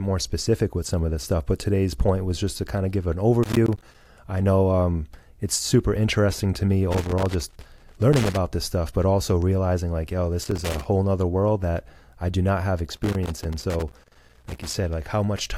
more specific with some of this stuff. But today's point was just to kind of give an overview, I know um, it's super interesting to me overall just learning about this stuff, but also realizing like, oh, this is a whole nother world that I do not have experience in. So, like you said, like how much